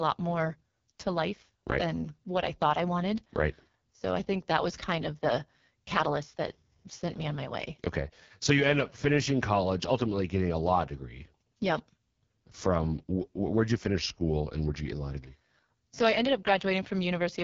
lot more to life right. than what I thought I wanted. Right. So I think that was kind of the catalyst that sent me on my way. Okay. So you end up finishing college, ultimately getting a law degree. Yep. From wh- where'd you finish school and where'd you get a law degree? So I ended up graduating from University